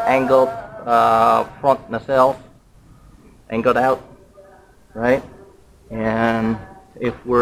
angled uh, front nacelles, angled out, right? And if we're